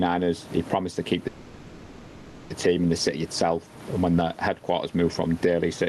49ers, he promised to keep the team in the city itself. And when the headquarters moved from Daly